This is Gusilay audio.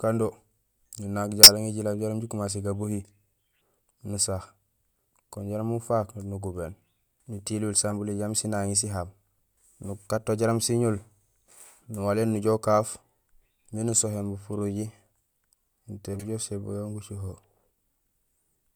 ukando, nunaak jalang ŋi jalaab jaraam jikumasé gabohi, nusa kun jaraam ufaak nugubéén, nutilool sambuni jambi sinaŋi sihab, nukaat to jaraam siñul nuwaléén nujoow ukaaf miin usohéén bupuruji nutééb ja uséén bugaan gucoho